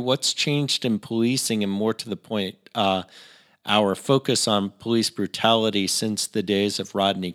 what's changed in policing, and more to the point, uh, our focus on police brutality since the days of Rodney